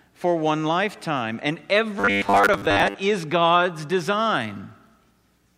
for one lifetime, and every part of that is God's design.